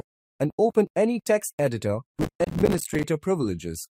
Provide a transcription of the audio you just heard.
and open any text editor with administrator privileges.